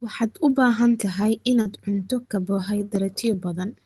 waxaad u baahan tahay inaad cunto karbohaydraytyo badan